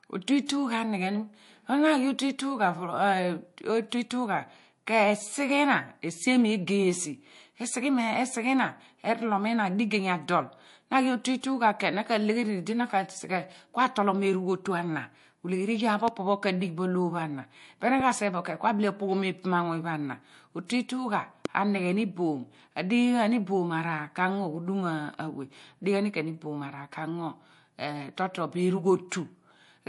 otu iitugha anighe ni na ghi otu iitugha ke sighe ina esimi egey rsi esighe ina erolomina digey edol naghi otu iitugha khen na ka sighe ku atolom erugh otu ana otegher yar pho opo pho ka digh bo loor pha ana ipe na ka sighe bo ku abile apoghom ibam anmuuny pho ana otu iitugha anighe ni ka ango ghudu awe ra dighi ghaani iboom araar ka ango toro toro bo eghun otu